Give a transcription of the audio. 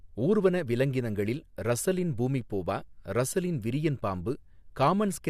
ஊர்வன விலங்கினங்களில் ரஸ்ஸலின் பூமி போவா, ரஸ்ஸலின் விரியன் பாம்பு, காமன்